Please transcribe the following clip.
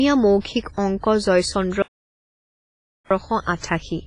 মৌখিক অঙ্কজয়চন্দ্ৰ ওঠৰ শ আঠাশী